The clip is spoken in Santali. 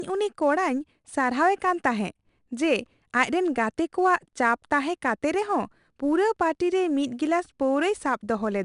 ᱩᱱᱤ ᱠᱚᱲᱟᱭᱧ ᱥᱟᱨᱦᱟᱣᱮ ᱠᱟᱱ ᱛᱟᱦᱮᱸ ᱡᱮ ᱟᱡᱨᱮᱱ ᱜᱟᱛᱮ ᱠᱚᱣᱟᱜ ᱪᱟᱯ ᱛᱟᱦᱮᱸ ᱠᱟᱛᱮ ᱨᱮᱦᱚᱸ ᱯᱩᱨᱟᱹ ᱯᱟᱨᱴᱤ ᱨᱮ ᱢᱤᱫ ᱜᱤᱞᱟᱹᱥ ᱯᱟᱹᱣᱨᱟᱹᱭ ᱥᱟᱵ ᱫᱚᱦᱚ